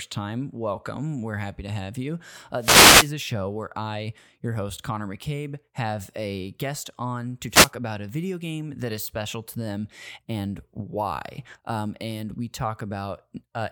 time, welcome. We're happy to have you. Uh, this is a show where I, your host, Connor McCabe, have a guest on to talk about a video game that is special to them and why. Um, and we talk about uh,